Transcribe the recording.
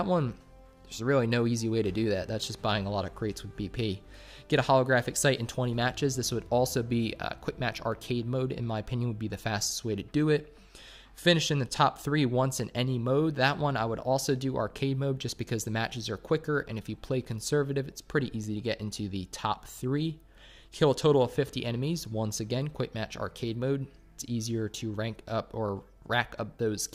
one, there's really no easy way to do that. That's just buying a lot of crates with BP. Get a holographic sight in 20 matches. This would also be uh, quick match arcade mode, in my opinion, would be the fastest way to do it. Finish in the top three once in any mode. That one I would also do arcade mode just because the matches are quicker and if you play conservative, it's pretty easy to get into the top three. Kill a total of 50 enemies. Once again, quick match arcade mode. It's easier to rank up or rack up those